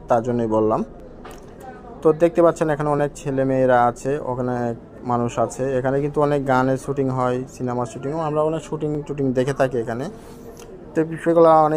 তার জন্যই বললাম তো দেখতে পাচ্ছেন এখানে অনেক ছেলে মেয়েরা আছে ওখানে মানুষ আছে এখানে কিন্তু অনেক গানের শুটিং হয় সিনেমার শ্যুটিংও আমরা অনেক শুটিং টুটিং দেখে থাকি এখানে তো বিষয়গুলো